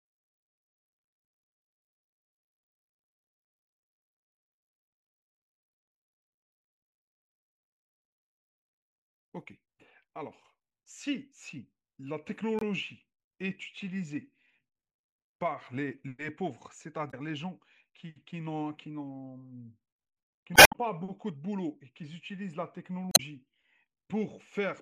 ok. Alors, si, si la technologie est utilisée par les, les pauvres, c'est-à-dire les gens qui, qui n'ont, qui n'ont qui pas beaucoup de boulot et qui utilisent la technologie pour faire